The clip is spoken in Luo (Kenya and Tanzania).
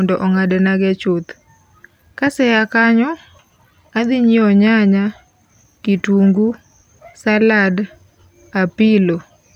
ni ongad na go chuth. Kaseya kanyo adhi nyiew nyanya, kitungu, salad, apilo,